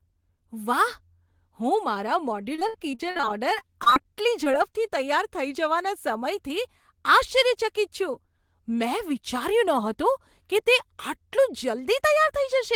વાહ! હું મારા મોડ્યુલર કિચન ઓર્ડર આટલી ઝડપથી તૈયાર થઈ જવાના સમયથી આશ્ચર્યચકિત છું. મેં વિચાર્યું નહોતું કે તે આટલું જલ્દી તૈયાર થઈ જશે!